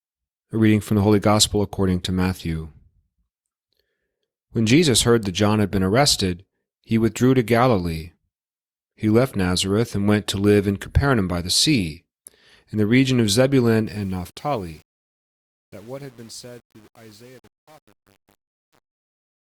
A reading from the Holy Gospel according to Matthew. When Jesus heard that John had been arrested, he withdrew to Galilee. He left Nazareth and went to live in Capernaum by the sea, in the region of Zebulun and Naphtali, that what had been said through Isaiah the prophet might be fulfilled